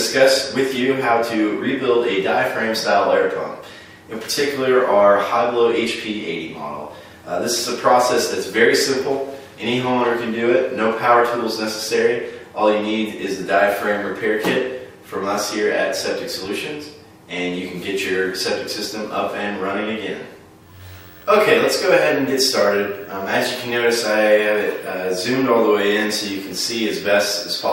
discuss with you how to rebuild a diaphragm style air pump, in particular our Hiblow HP80 model. Uh, this is a process that's very simple. Any homeowner can do it, no power tools necessary. All you need is the diaphragm repair kit from us here at Septic Solutions and you can get your septic system up and running again. Okay, let's go ahead and get started. Um, as you can notice, I have it uh, zoomed all the way in so you can see as best as